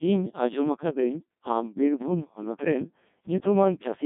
ᱤᱧ ᱟᱸᱡᱚᱢᱟᱠᱟᱫᱟᱹᱧ ᱟᱢ ᱵᱤᱨᱵᱷᱩᱢ ᱦᱚᱱᱚᱛ ᱨᱮᱱ ᱧᱩᱛᱩᱢᱟᱱ ᱪᱟᱥᱤ